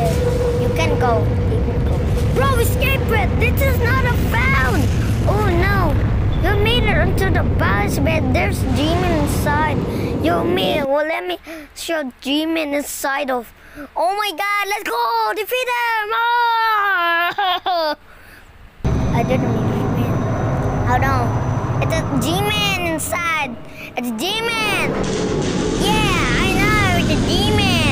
there. You can go. You can go. Bro, escape it! This is not a found! Oh no! You made it onto the palace bed. There's demon inside. Yo, me, well, let me show demon inside of. Oh my god, let's go! Defeat him! Oh! I didn't mean demon. Hold on. It's a demon inside. It's a demon! Yeah, I